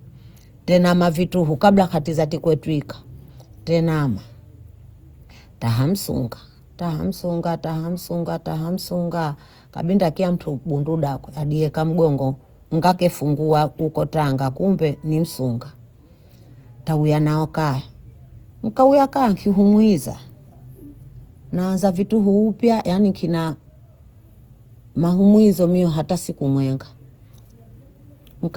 Tena mavituhu kabla hatiza tikwetwika, tenama, taha msunga. taha msunga, taha msunga, taha msunga, kabinda kiya mtu bundu dako adieka mgongo, ngake fungua huko tanga kumbe ni msunga, tawiya nao kaya, nkauya kaya nkihumwiza, naanza vituhu upya yaani nkina mahumwizo mwio hata siku mwenge,